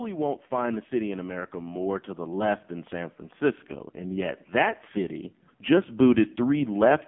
won't find a city in America more to the left than San Francisco, and yet that city just booted three left